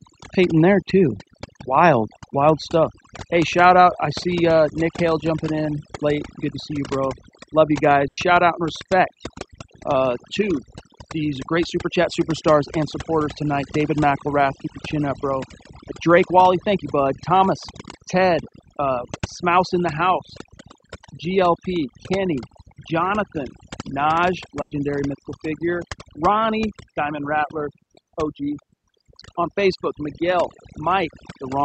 Peyton there too. Wild, wild stuff. Hey, shout out. I see uh, Nick Hale jumping in late. Good to see you, bro. Love you guys. Shout out and respect uh, to these great super chat superstars and supporters tonight. David McElrath, keep your chin up, bro. Uh, Drake Wally, thank you, bud. Thomas, Ted, uh, Smouse in the house. GLP, Kenny, Jonathan, Naj, legendary mythical figure, Ronnie, Diamond Rattler, OG. On Facebook, Miguel, Mike, the Ronk,